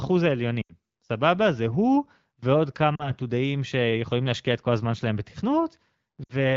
העליונים, סבבה? זה הוא ועוד כמה עתודאים שיכולים להשקיע את כל הזמן שלהם בתכנות, ועוד